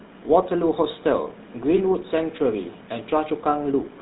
Waterloo Hostel Greenwood Sanctuary and Choa Chu Kang Loop